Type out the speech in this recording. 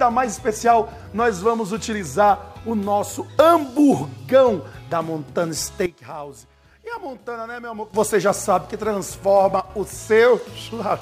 mais especial, nós vamos utilizar o nosso hamburgão da Montana Steakhouse. E a Montana, né, meu amor, que você já sabe que transforma o seu